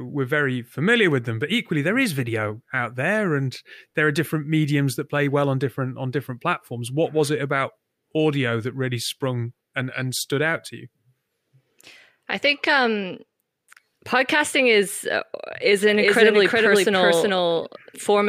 we're very familiar with them. But equally, there is video out there, and there are different mediums that play well on different on different platforms. What was it about audio that really sprung and and stood out to you? I think um, podcasting is uh, is an incredibly personal form